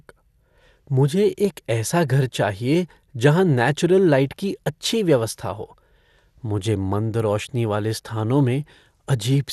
ग्राहकः "मुझे एक ऐसा घर चाहिए जहाँ नेचुरल लाइट की अच्छी व्यवस्था हो, मुझे मंद रोशनी वाले स्थानों में अजीब